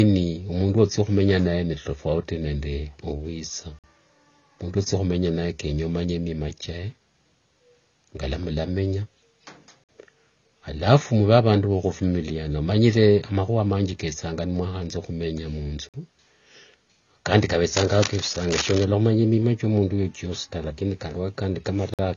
lakini omundu wothia khumenya naye nitofauti nende ovwitha mundu wothia khumenya naye kenya omanye mima kiaye ngala mulamenya alafu muve avandu vakhuvumiliana omanyire makhuwa mangi kethanga mwakhanza khumenya munnzu kandi kavethangao kevisanga sonyala khumanya mima kia mundu oyo kiosi taa lakini kario kandi kamalanga